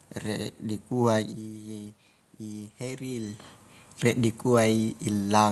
rie di kua i i heril rie dikua i illang,